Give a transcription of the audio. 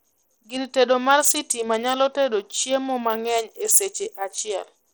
Gir tedo mar sitima nyalo tedo chiemo mang'eny e seche achiel